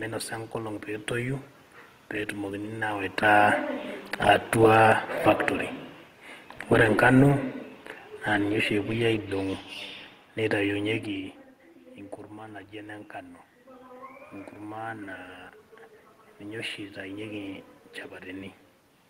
minosa enkolong petoyu petumokini naa awaita atua factory ore enkano naa ninye oshi epuoi aidong'u neitayunyieki enkurma naji enenkano enkurma naa ninye oshi itainyieki inchapatini